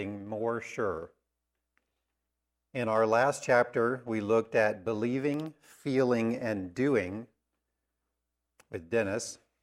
More Sure. In our last chapter, we looked at believing, feeling, and doing with Dennis,